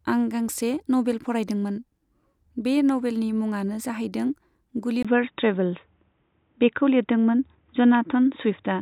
आं गांसे नभेल फरायदोंमोन। बे नभेलनि मुङानो जाहैदों गुलिभार्स ट्रेभेल्स। बेखौ लिरदोंमोन जनाथन स्विफ्टआ।